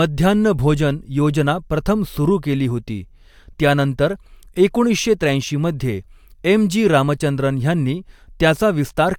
मध्यान्ह भोजन योजना प्रथम सुरू केली होती, त्यानंतर एकोणीसशे त्र्याऐंशी मध्ये एम जी रामचंद्रन ह्यांनी त्याचा विस्तार